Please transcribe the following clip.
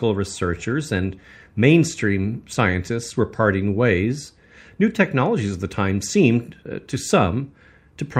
researchers and mainstream scientists were parting ways, new technologies of the time seemed, uh, to some, to